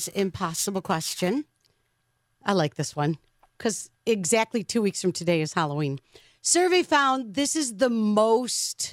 impossible question. I like this one because exactly two weeks from today is Halloween. Survey found this is the most